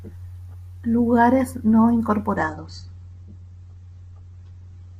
Lugares no incorporados